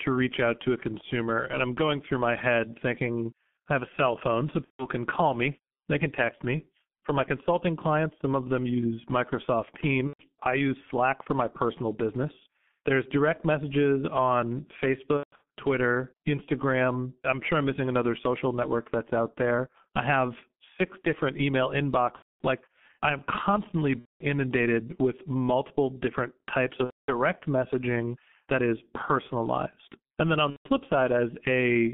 to reach out to a consumer. And I'm going through my head thinking I have a cell phone so can call me, they can text me. For my consulting clients, some of them use Microsoft Teams. I use Slack for my personal business. There's direct messages on Facebook, Twitter, Instagram. I'm sure I'm missing another social network that's out there. I have six different email inboxes. Like I'm constantly being inundated with multiple different types direct messaging that is personalized. And then on flip side, as a